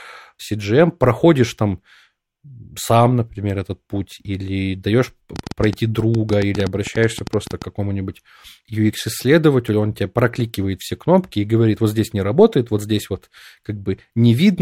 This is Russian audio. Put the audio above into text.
CGM, эм, проходишь там сам, например, этот путь, или даешь пройти друга, или обращаешься просто к какому-нибудь UX-исследователю, он тебе прокликивает все кнопки и говорит, вот здесь не работает, вот здесь вот как бы не видно,